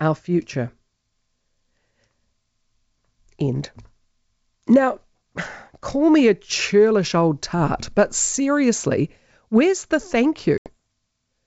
our future end. Now, call me a churlish old tart, but seriously, where's the thank you?